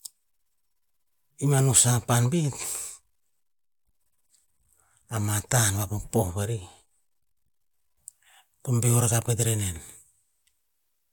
i mano sapan vin, ama tah na vapopoh vari, to beor rakah pet rer nen.